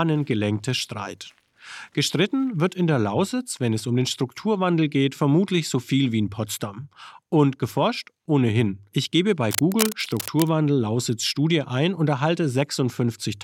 Bahnen gelenkte Streit. Gestritten wird in der Lausitz, wenn es um den Strukturwandel geht, vermutlich so viel wie in Potsdam. Und geforscht ohnehin. Ich gebe bei Google Strukturwandel Lausitz Studie ein und erhalte 56.000